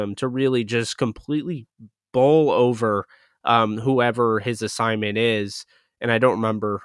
to really just completely bowl over um, whoever his assignment is and I don't remember